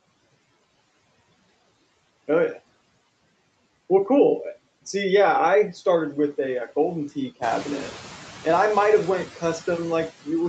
Oh yeah. Well, cool. See, yeah, I started with a, uh golden tea cabinet, and I might have went custom like you were